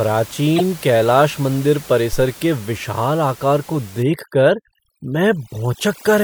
प्राचीन कैलास मंदिर परिसर के विशाल आकार को देख कर मैं भौंचक्का